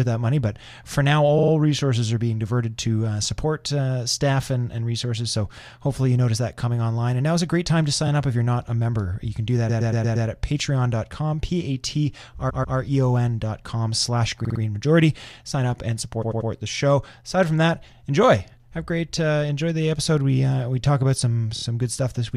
with that money. But for now, all resources are being diverted to uh, support uh, staff and, and resources. So hopefully you notice that coming online. And now is a great time to sign up if you're not a member. You can do that at patreon.com, P-A-T-R-E-O-N.com slash green majority. Sign up and support the show. Aside from that, enjoy. Have great, uh, enjoy the episode. We, uh, we talk about some, some good stuff this